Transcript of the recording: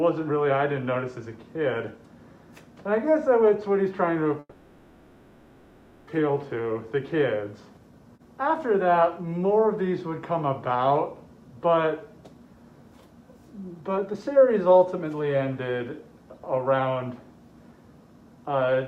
wasn't really, I didn't notice as a kid. And I guess that's what he's trying to appeal to, the kids. After that, more of these would come about, but but the series ultimately ended around uh,